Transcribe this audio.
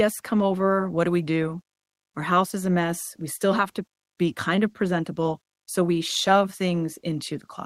guests come over, what do we do? Our house is a mess. We still have to be kind of presentable. So we shove things into the